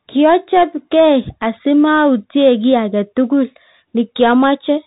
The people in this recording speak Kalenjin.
Kiochebekei asimautie kiy aketukul nikiamoche